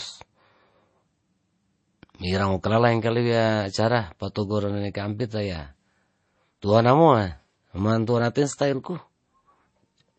ira mokala lengkali dia acara potogorone kampit teia toanamoa meman tuanate stail ku.